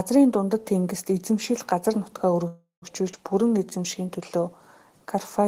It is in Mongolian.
Газрын дундад тэнгист эзэмшил газар нутгаа өргөжүүлж бүрэн эзэмшихийн төлөө Карфаген.